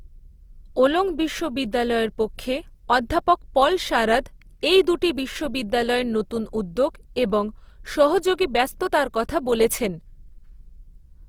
ওলং বিশ্ববিদ্যালয়ের পক্ষে অধ্যাপক পল শারাদ এই দুটি বিশ্ববিদ্যালয়ের নতুন উদ্যোগ এবং সহযোগী ব্যস্ততার কথা বলেছেন।